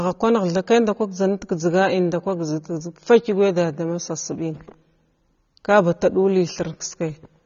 nghkwa nəlgwa kay ndakəy gizanət gəjzga inda kəy gjzət gəjzga fək gyadəda ma sasbən ka ba tada ɗullən thrin kiskay